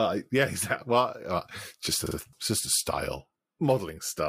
well, yeah, exactly. Well, uh, just a just a style, modelling style.